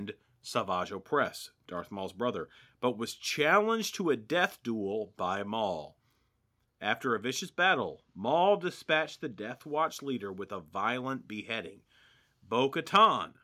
Savage Opress, Darth Maul's brother, but was challenged to a death duel by Maul. After a vicious battle, Maul dispatched the Death Watch leader with a violent beheading. Bo Katan